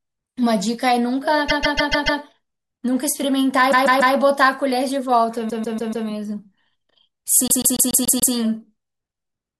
uma dica é nunca, nunca experimentar e botar a colher de volta mesmo. Sim,